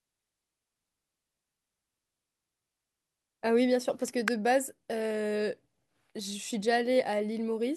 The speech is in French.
Ah oui, bien sûr, parce que de base, euh, je suis déjà allée à l'île Maurice.